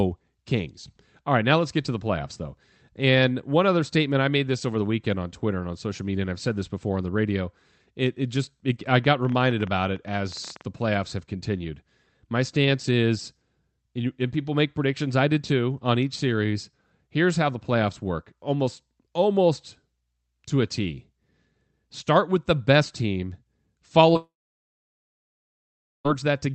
Kings. All right, now let's get to the playoffs though. And one other statement, I made this over the weekend on Twitter and on social media, and I've said this before on the radio. It, it just, it, I got reminded about it as the playoffs have continued. My stance is, and people make predictions, I did too, on each series. Here's how the playoffs work almost, almost to a T. Start with the best team, followed merge that